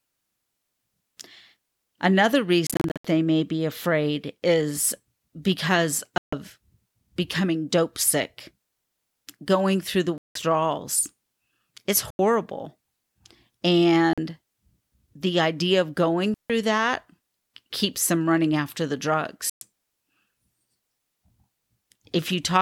Another reason that they may be afraid is because of becoming dope sick, going through the withdrawals. It's horrible. And the idea of going through that keeps them running after the drugs. If you talk